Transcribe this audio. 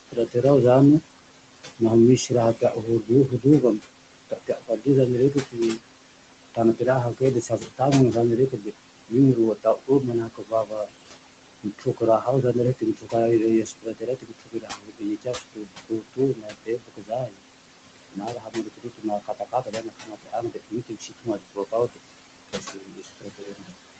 aspiratera ao zane, laho misy ty raha teao ho liovane, atao tiao halio zane reke fe tana ty raha fe tsy azo tanane zane reke le iny ro atao eo manahaky vava mitroky raha io zane rehe mitroky rehe, aspiratera ty mitroky rahao, i ka mitroky loto na deboky zay, na raha malotoloto na akatakata zay nafa anatiny agne le iny ty misinto aze bakao le raisy i aspiratera iny me zay